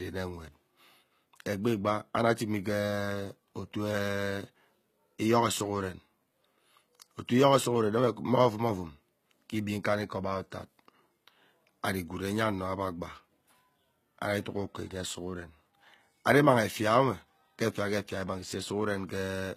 rene nwet egbi igbaa ana temi gheee otu eee iyogho sughuren otu iyoghor sughuren we ee mmo ovum ovum ke igbee ukanika ughao otad ari gwood, enya-ano ava agba ari duk ukor enye sughuren ari nunang efia enwe ke fia kefia immag i isee sughuren gheee